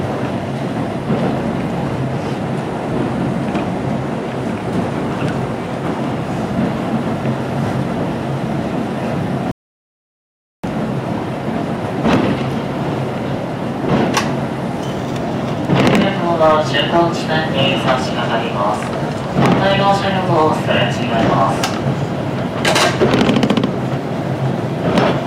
道中間地点に差し掛かります。反対側車両とすれ違います。